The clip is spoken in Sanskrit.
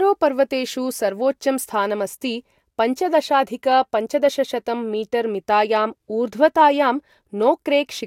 पर्वतेषु सर्वोच्चं स्थानम् अस्ति, पञ्चदशाधिक पञ्चदशशतं मीटर् मितायाम् ऊर्ध्वतायां, नोक्रेक्